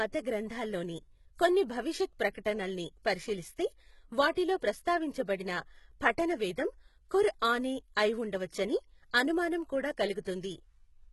గ్రంథాల్లోని కొన్ని భవిష్యత్ ప్రకటనల్ని పరిశీలిస్తే వాటిలో ప్రస్తావించబడిన పఠణవేదం ఖుర్ ఆనే అయి ఉండవచ్చని అనుమానం కూడా కలుగుతుంది.